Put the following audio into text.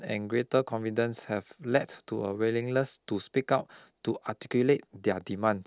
and greater confidence have led to a willingness to speak out to articulate their demands